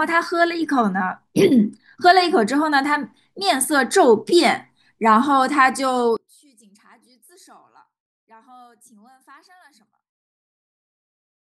后他喝了一口呢，喝了一口之后呢，他面色骤变，然后他就去警察局自首了。然后，请问发生了什么？